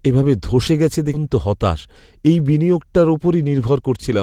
এভাবে ধ্বসে গেছে দেখে অত্যন্ত হতাশ। এই বিনিয়োগটার ওপরই নির্ভর করছিলাম